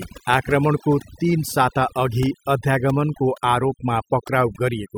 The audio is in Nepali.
आक्रमणको तिन साताअघि अध्यागमनको आरोपमा पक्राउ गरिएको